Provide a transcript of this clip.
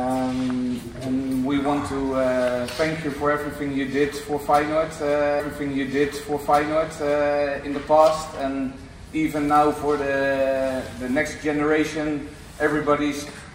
Um, and we want to uh, thank you for everything you did for Feyenoord Art uh, in the past and even now for the, the next generation. Everybody's